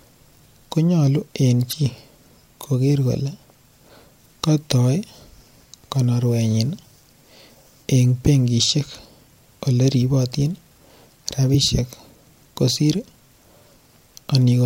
ko nyolu en chi koger kole katoi konorwenyin en benkisiek Ole ribotin rabisiek kosir